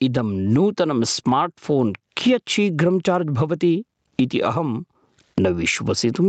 इदं नूतनं स्मार्ट्फ़ोन् कियत् शीघ्रं चार्ज् भवति इति अहं न विश्वसितुं